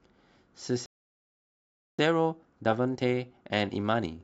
Cicero Davonte and Imani